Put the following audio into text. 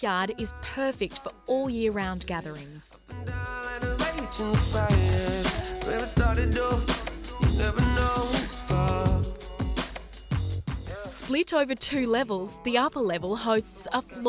backyard is perfect for all year round gatherings. Split over two levels, the upper level hosts a